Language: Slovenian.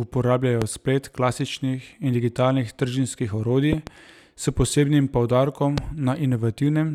uporabljajo splet klasičnih in digitalnih trženjskih orodij, s posebnim poudarkom na inovativnem